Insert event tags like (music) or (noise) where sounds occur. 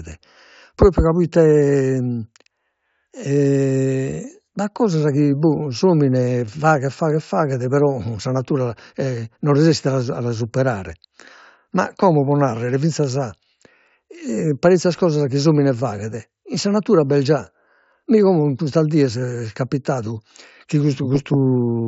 propriu ca proite (hesitation) b'at cosas chi boh s'omine faghet faghet faghet però sa natura, e non resessit a la superare. Ma como, pro narrer, parizzas cosas chi s'omine faghet in sa natura b'est già, mi, como, in custas dies est capitadu chi custu custu